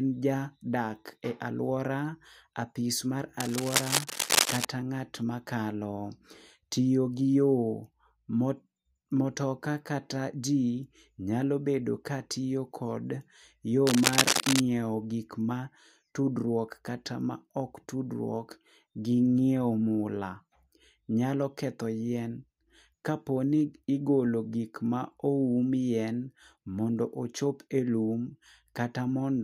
ja dak e aluora, apis mar aluora kata ng'at makalo. Tiyo gi yoo, mo motoka kata jii nyalo bedo ka tiyo kod yoo mar nyiewo gik ma tudruok kata ma ok tudruok gi nyiewo mula. Nyalo ketho yien kaponi igolo gik ma oum yien mondo ochop e lum kata mondo.